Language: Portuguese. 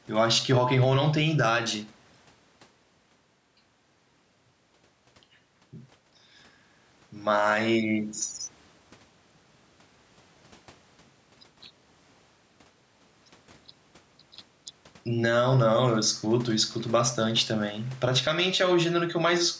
Eu acho que rock and roll não tem idade, mas Não, não, eu escuto, eu escuto bastante também. Praticamente é o gênero que eu mais